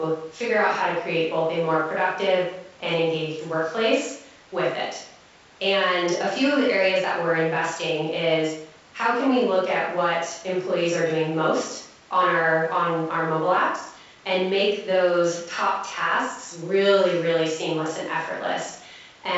figure out how to create both a more productive and engaged workplace with it. And a few of the areas that we're investing is how can we look at what employees are doing most on our on our mobile apps and make those top tasks really really seamless and effortless